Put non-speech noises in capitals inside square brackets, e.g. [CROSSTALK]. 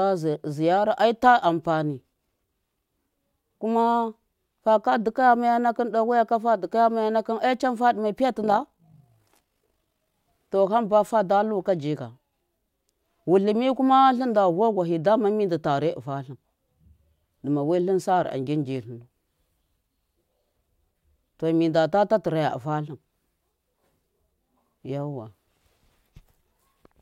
ziyara ai ta ampanɨ kuma faka dɨkaya maya nakɨm ɗe waya fa dɨkaya maya nakɨn ka ai canfa ɗɨma piyatɨ nda? To hamba fada lu ka jika wutlimi kuma tlɨnda vuwagwahɨ dama mi ndɨ tare ɨna tlɨn dɨmawai ylɨn sar agin ji tlɨnu, to mi ndata tatɨrayau ɨnatlɨn yauwa. [NOISE]